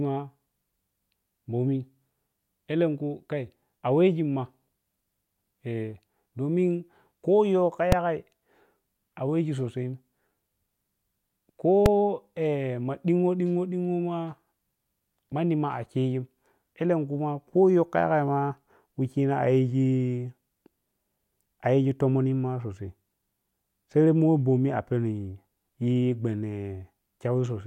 ma bomi alenkhu a wehgi ma adama so sai kho ma dinwo dinwo ma manni ma a khijim alenkhu kho kha yoh yagai ma wikhima a yiji tomoni ma so sai serep mu bomi apheno yi gwanne kyau sosai